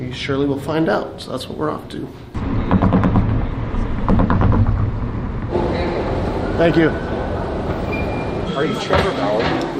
we surely will find out. So that's what we're off to. Thank you. Are you Trevor Bauer?